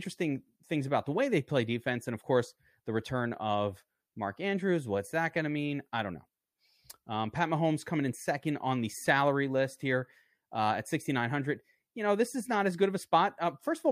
interesting things about the way they play defense, and of course the return of Mark Andrews. What's that going to mean? I don't know. Um, Pat Mahomes coming in second on the salary list here uh, at 6,900 you know, this is not as good of a spot. Uh, first of all,